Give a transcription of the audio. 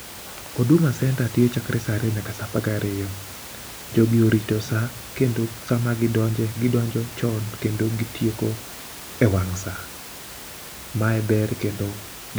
huduma center tiyo chakre saa ariyo nyaka saa apar gi ariyo. Jogi orito saa kendo sama gidonje , gidonjo chon kendo gitieko e wang' saa. Ma e ber kendo